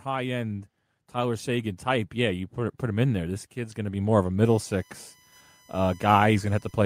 high end Tyler Seguin type, yeah, you put put him in there. This kid's going to be more of a middle six uh, guy. He's going to have to play